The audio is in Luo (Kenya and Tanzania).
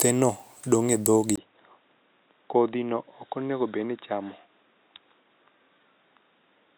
no dong' e dhogi. Kodhi no ok onego bed ni ichamo.